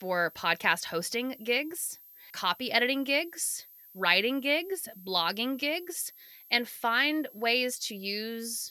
for podcast hosting gigs, copy editing gigs, writing gigs, blogging gigs, and find ways to use